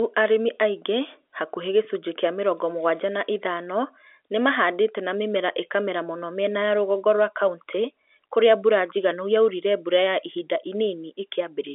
arĩmi aingĩ (hakũhĩ gĩcunjĩ kĩa mĩrongo mũgwanja na ithano) nimahandite na mĩmera ĩkamera muno mĩena ya rũgongo rwa kauntĩ kũrĩa mbura njiganu yaurire mbura ya ihinda inini ĩkĩambĩrĩria